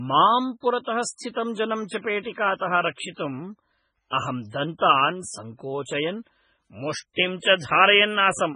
माम् पुरतः स्थितं जनं चपेटिकातः रक्षितुं अहं दन्तान् संकोचयन्, मुष्टिं च धारयन् आसम्।